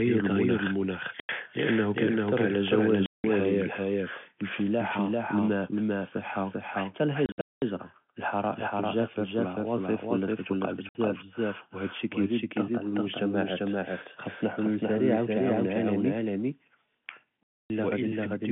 היא תג'ר אלמנאח, כי אִכי יאותר עלא ג'ואנב אלחייאה, אלפלחה, אלמאא', אלסחיה, ו חתה אלהג'רה, אלחראיק, אלג'פאף, אלעוואסף, ולט כתוּוקע בזאף, ו האד א־שי כיזיד אלדַ'גּ'ץ עלא אלמֻג'תמעאת, חסנא חולול סראעיה ו תְעָאוּן עָלמי, אלא ג'אדי נאדיוא